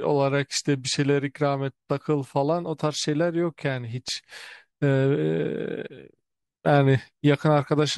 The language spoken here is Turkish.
olarak işte bir şeyler ikram et takıl falan o tarz şeyler yok yani hiç. E, yani yakın arkadaşın